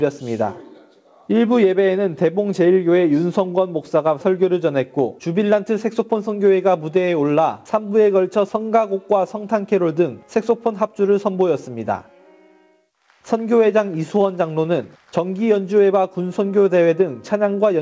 드렸습니다. 일부 예배에는 대봉제일교회 윤성권 목사가 설교를 전했고 주빌란트 색소폰 선교회가 무대에 올라 3부에 걸쳐 성가곡과 성탄캐롤 등 색소폰 합주를 선보였습니다. 선교회장 이수원 장로는 정기 연주회와 군 선교대회 등 찬양과